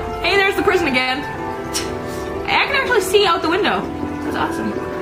Hey, there's the prison again. I can actually see out the window. That's awesome.